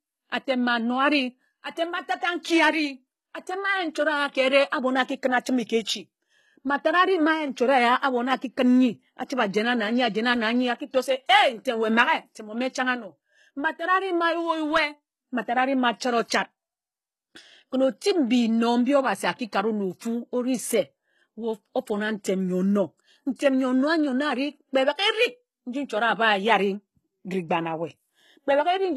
atem mba áyuk nchort éya ka ta ta nki ari atem mba áyuk nchort éya ka ereh ábo na a ki kún achime ka echi mba tad ari mba ayuk nchort éya ȧbo na a ki kun n̄yi achibe ajena na ānyi na ānyi aki tor se ei ntem weh maghe ntem ome chań áno o mba tad ari mba āyui o yue mba tad ari mba achart-ochart kún otip mbi nno mbi obhai aki kare na pfu ori se ofon̄a ntem n̄yo nno ntem n̄yo nno ānyo na ari kpe bagha erik nji nchort a bae ye ereh kpa na weh kpe na weh kpe bagha eri nji